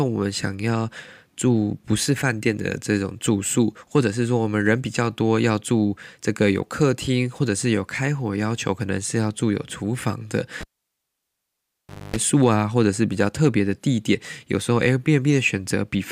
候我们想要。住不是饭店的这种住宿，或者是说我们人比较多，要住这个有客厅，或者是有开火要求，可能是要住有厨房的，墅啊，或者是比较特别的地点。有时候 Airbnb 的选择比